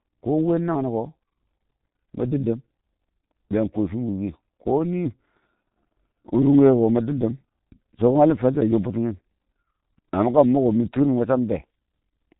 wɪɪn kɔ wɛ nangin nɛ kɔ ma dɛb dɛb, bɛ ko. wɪɪn fɪ mɪ wɪɪnkɪ kɔ iɪng runkʊ wɛ kɔ ma dɛb dɛb shɛdɛ ngalin shɛ a yɔb shɔ kəshɪ iɪngms kɔ dɪ tikɪr ma nabbʊ mɪn be